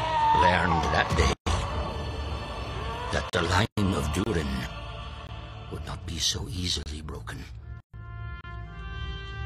learned that day that the line of Durin would not be so easily broken.